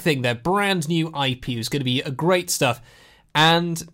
thing, their brand new IP. is going to be a great stuff, and